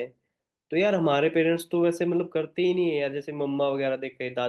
तो यार हमारे पेरेंट्स तो वैसे मतलब करते ही नहीं है यार जैसे मम्मा वगैरह देखे